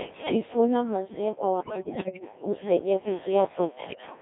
Kuvuna mazao kwa wakati sahihi husaidia kuzuia upotevu.